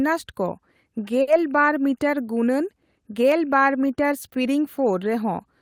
gymnast ᱠᱚ ᱑᱒ metre ᱜᱩᱱᱟᱹᱱ ᱑᱒ metre spring ᱯᱷᱳᱨ ᱨᱮᱦᱚᱸ